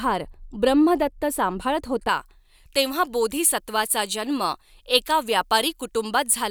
ब्रम्हदत्त सांभाळत होता, तेंव्हा बोधिसत्त्वाचा जन्म एका व्यापारी कुटुंबात झाला.